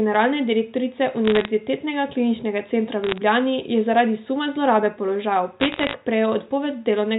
generalne direktorice Univerzitetnega kliničnega centra v Ljubljani, je zaradi suma zlorabe položaja v petek prejel odpoved delovnega